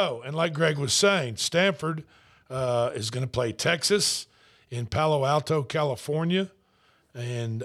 So, and like Greg was saying, Stanford uh, is going to play Texas in Palo Alto, California. And